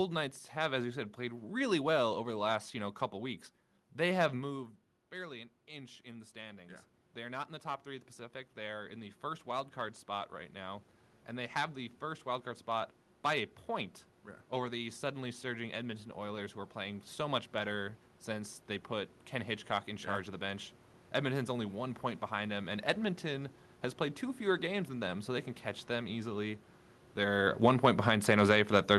Golden Knights have, as you said, played really well over the last you know couple weeks. They have moved barely an inch in the standings. Yeah. They are not in the top three of the Pacific. They are in the first wild card spot right now, and they have the first wild card spot by a point yeah. over the suddenly surging Edmonton Oilers, who are playing so much better since they put Ken Hitchcock in charge yeah. of the bench. Edmonton's only one point behind them, and Edmonton has played two fewer games than them, so they can catch them easily. They're one point behind San Jose for that third spot